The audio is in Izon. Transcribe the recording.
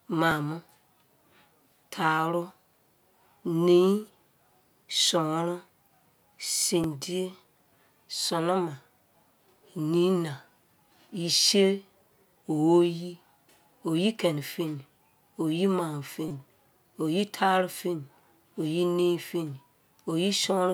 maamu, taaru, nein, souran, sindiye, sonoina, nina, ise, oyi, oyi keni feni, oyi maamo feni, oyi taaru feni, oyi nein feni